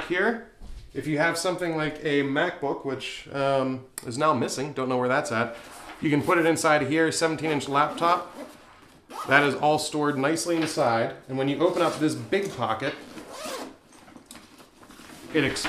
here. If you have something like a MacBook, which um, is now missing, don't know where that's at, you can put it inside here, 17 inch laptop. That is all stored nicely inside. And when you open up this big pocket, it